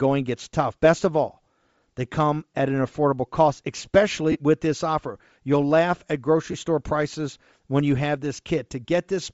going gets tough. Best of all, they come at an affordable cost, especially with this offer. You'll laugh at grocery store prices when you have this kit. To get this